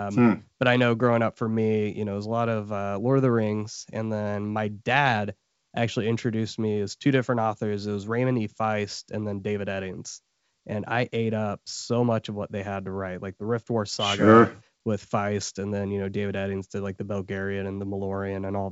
hmm. But I know growing up for me, you know, it was a lot of uh, Lord of the Rings, and then my dad actually introduced me as two different authors. It was Raymond E. Feist and then David Eddings, and I ate up so much of what they had to write, like the Rift War saga. Sure. With Feist, and then you know David Eddings did like the Belgariad and the Malloreon and all